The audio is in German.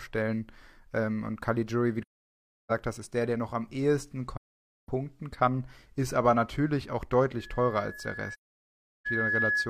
aufstellen. Ähm, und Caligiuri, wie gesagt hast, ist der, der noch am ehesten punkten kann, ist aber natürlich auch deutlich teurer als der Rest. wieder in Relation